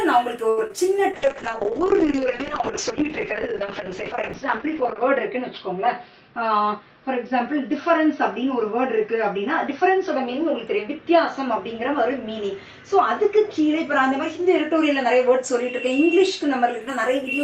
நான் உங்களுக்கு ஒரு சின்ன டிப் நான் ஒவ்வொரு வீடியோலையுமே நான் உங்களுக்கு சொல்லிட்டு இருக்கிறது இதுதான் ஃப்ரெண்ட்ஸே ஃபார் எக்ஸாம்பிள் இப்போ ஒரு வேர்டு இருக்குன்னு வச்சுக்கோங்களேன் ஃபார் எக்ஸாம்பிள் டிஃபரன்ஸ் அப்படின்னு ஒரு வேர்ட் இருக்கு அப்படின்னா டிஃபரன்ஸோட மீனிங் உங்களுக்கு தெரியும் வித்தியாசம் அப்படிங்கிற ஒரு மீனிங் ஸோ அதுக்கு கீழே இப்போ அந்த மாதிரி ஹிந்தி எடிட்டோரியல் நிறைய வேர்ட்ஸ் சொல்லிட்டு இருக்கேன் இங்கிலீஷ்க்கு நம்ம நிறைய வீடியோஸ்